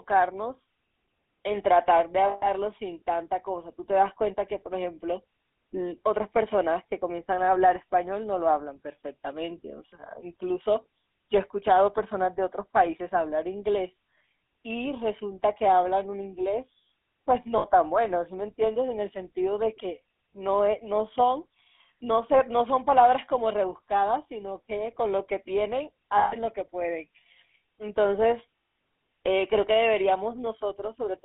enfocarnos en tratar de hablarlo sin tanta cosa. Tú te das cuenta que, por ejemplo, l- otras personas que comienzan a hablar español no lo hablan perfectamente. O sea, incluso yo he escuchado personas de otros países hablar inglés y resulta que hablan un inglés, pues no tan bueno, ¿sí me entiendes? En el sentido de que no, e- no son, no se- no son palabras como rebuscadas, sino que con lo que tienen hacen lo que pueden. Entonces, eh, creo que deberíamos nosotros, sobre